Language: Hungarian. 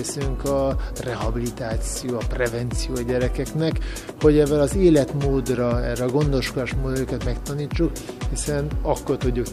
részünk a rehabilitáció, a prevenció a gyerekeknek, hogy ebben az életmódra, erre a gondoskodás módra őket megtanítsuk, hiszen akkor tudjuk